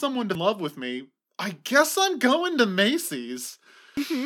someone to love with me i guess i'm going to macy's because